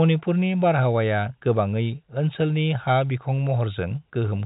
मणिपुरनि बारहावाया गोबाङै ओनसोलनि हा-बिखं महरजों गोहोम